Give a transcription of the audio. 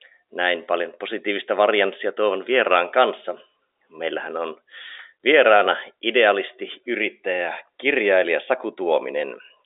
näin paljon positiivista varianssia tuovan vieraan kanssa. Meillähän on vieraana idealisti, yrittäjä, kirjailija Saku Tuominen.